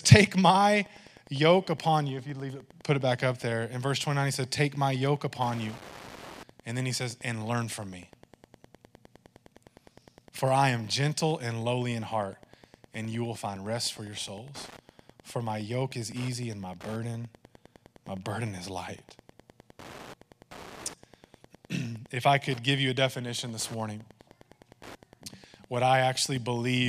Take my yoke upon you. If you leave it, put it back up there. In verse 29, he said, Take my yoke upon you. And then he says, And learn from me. For I am gentle and lowly in heart, and you will find rest for your souls. For my yoke is easy and my burden, my burden is light. if I could give you a definition this morning, what I actually believe